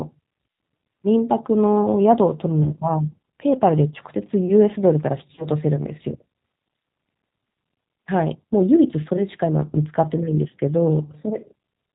民泊の宿を取るのが、ペーパルで直接 US ドルから引きとせるんですよ。はい。もう唯一それしか今見つかってないんですけど、それ、